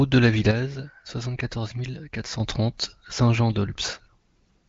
de la Villaz, soixante-quatorze mille quatre cent trente Saint-Jean-d'Aulps